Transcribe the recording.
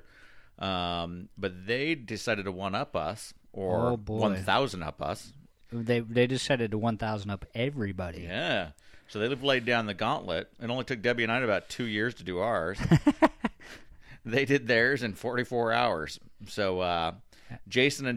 um, but they decided to one up us or oh one thousand up us. They they decided to one thousand up everybody. Yeah. So they've laid down the gauntlet. It only took Debbie and I about two years to do ours. they did theirs in 44 hours. So uh, Jason and